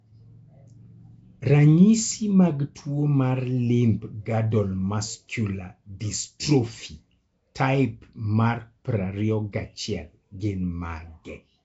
Ranyisi mag tuwo mar Limb girdle muscular dystrophy type 2I gin mage?